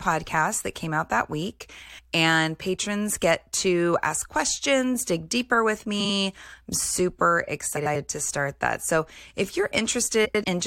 podcast that came out that week. And patrons get to ask questions, dig deeper with me. I'm super excited to start that. So if you're interested in